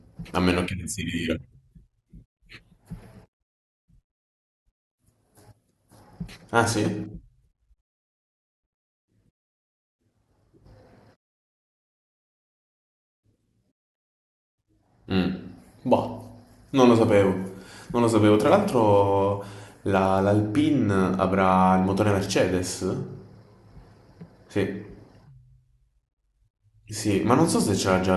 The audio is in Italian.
A meno che non si ritira. Ah sì? Mm. Boh, non lo sapevo. Non lo sapevo. Tra l'altro la- l'Alpine avrà il motore Mercedes? Sì. Sì, ma non so se ce l'ha già